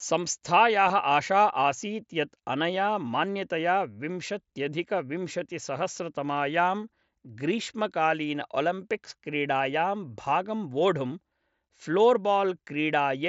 संस्थायाः आशा आसीत् यत् अनया मान्यतया विंशत्यधिकविंशतिसहस्रतमायां ग्रीष्मकालीनओलिम्पिक्स् क्रीडायां भागं वोढुं फ़्लोर्बाल्क्रीडायै